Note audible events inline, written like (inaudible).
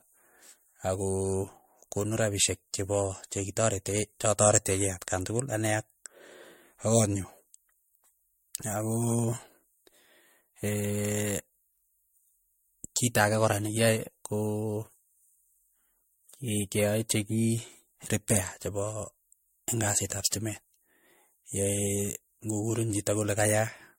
ako konu rapishek chepo chekitarete chataretee kei atkan tukul, ane ak kot nyu. ako (hesitation) kita ake kora ne kiae ko ki keae cheki ripea chepo eng' kasit ap stimet, yae ng'okurin chito kole kaya